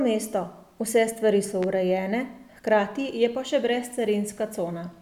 mesto, vse stvari so urejene, hkrati je pa še brezcarinska cona.